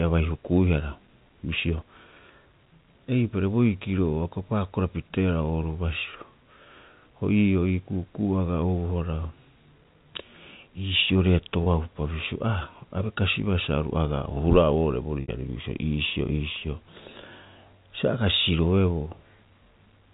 abai hukuihara bisio, eipare boikiro oo auka paakora piteea ooru basiro. O ii'oo ii ku'uku'uroo aga oubohara iisio reetoaupa bisio, aa, abai kasibaa sa oru agaa ohuraau oo'ore bo riari bisio, iisio, iisio sa aga siroeboo.